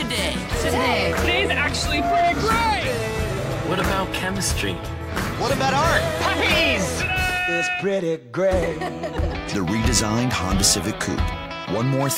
Today. Today. Today's actually pretty great. What about chemistry? What about art? Puppies! It's pretty great. the redesigned Honda Civic Coupe. One more